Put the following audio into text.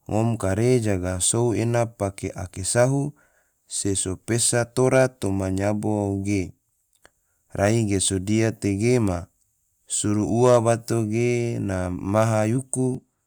ngom kare jaga sou ena pake ake sahu, se so pesa tora toma nyabo ge, rai ge sodia tege ma, suru ua bato ene maha yuku